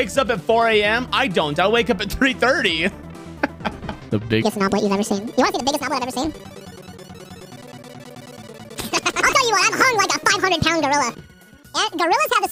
wakes up at 4 a.m.? I don't. I wake up at 3.30. the biggest noblet you've ever seen. You want to see the biggest noblet I've ever seen? I'll tell you what, I'm hung like a 500 pound gorilla. And gorillas have the